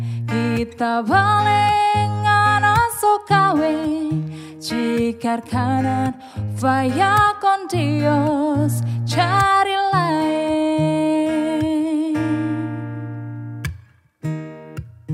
Kita balik socave Chicar kanan vaya con Dios